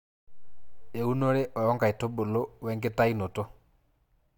eunore oonkaitubulu we nkitainoto